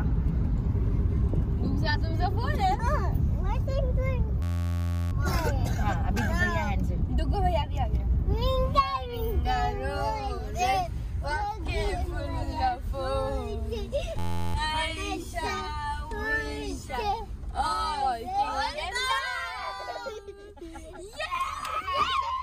दूसरा फोन से डुगो भैया भी आ गया oh, Yeah!